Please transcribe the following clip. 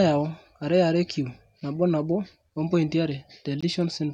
nayau 22q11.2 deletion